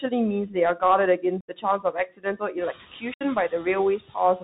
means they are guarded against the chance of accidental electrocution by the railway's power